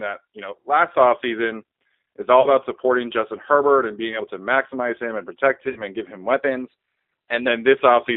that, you know, last offseason, is all about supporting Justin Herbert and being able to maximize him and protect him and give him weapons. And then this offseason